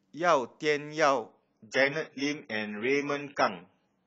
Yau Tian Yau Janet Lim and Raymond Kang